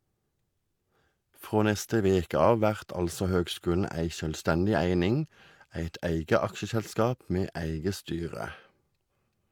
Frå neste veke av vert altså høgskulen ei sjølvstendig eining, eit eige aksjeselskap med eige styre.